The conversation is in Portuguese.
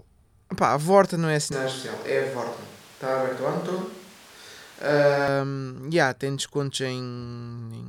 pá, a Vorten não é sinal especial, é a Vorten. Está aberto o ano todo. Uh, yeah, tem descontos em,